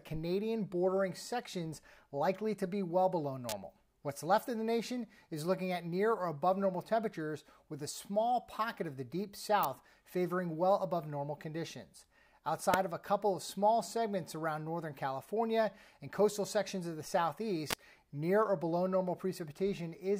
Canadian bordering sections likely to be well below normal. What's left of the nation is looking at near or above normal temperatures with a small pocket of the deep south favoring well above normal conditions. Outside of a couple of small segments around Northern California and coastal sections of the Southeast, near or below normal precipitation is